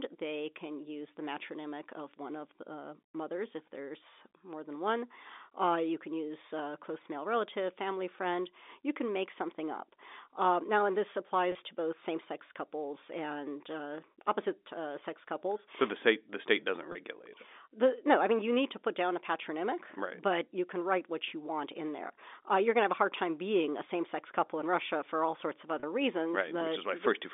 They can use the matronymic of one of the mothers if there's more than one. Uh, you can use a close male relative, family friend. You can make something up. Uh, now, and this applies to both same sex couples and uh, opposite uh, sex couples. So the state the state doesn't regulate it. The, no, I mean you need to put down a patronymic, right. but you can write what you want in there. Uh, you're going to have a hard time being a same sex couple in Russia for all sorts of other reasons. Right, the, which is why first you